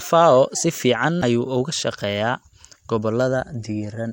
Fafao si fiican ayuu uga shaqeeyaa gobollada diiran.